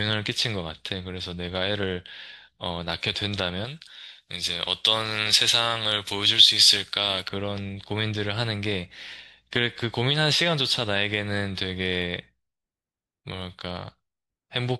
영향을 끼친 것 같아. 그래서 내가 애를 어, 낳게 된다면 이제 어떤 세상을 보여줄 수 있을까 그런 고민들을 하는 게, 그, 그 고민하는 시간조차 나에게는 되게, 뭐랄까, 행복해,